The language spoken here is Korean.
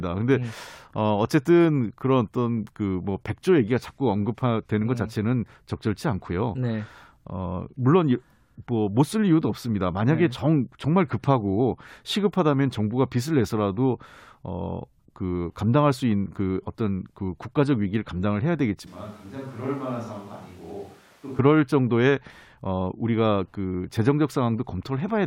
근데 예. 어, 어쨌든 그런 어떤 그 뭐 백조 얘기가 자꾸 언급되는 것 네. 자체는 적절치 않고요. 네. 어, 물론 뭐 못 쓸 이유도 없습니다. 만약에 네. 정, 정말 급하고 시급하다면 정부가 빚을 내서라도 어그 감당할 수 있는 그 어떤 그 국가적 위기를 감당을 해야 되겠지만 당장 그럴 만한 상황도 아니고 또 그럴 정도의 어 우리가 그 재정적 상황도 검토를 해봐야